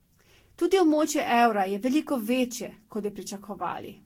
Tudi območje evra je veliko večje, kot bi pričakovali.